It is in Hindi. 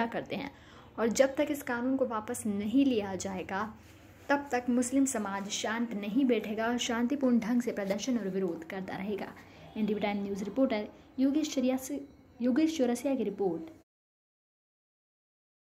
करते हैं और जब तक इस कानून को वापस नहीं लिया जाएगा तब तक मुस्लिम समाज शांत नहीं बैठेगा और शांतिपूर्ण ढंग से प्रदर्शन और विरोध करता रहेगा India time news reporter Yogesh Yogesh Chaurasia की रिपोर्ट सिंगोड़ी